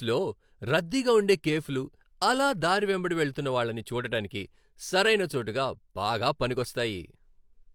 రద్దీగా ఉండే కేఫ్లు అలా దారి వెంబడి వెళ్తున్న వాళ్ళని చూడటానికి సరైన చోటుగా బాగా పనికొస్తాయి.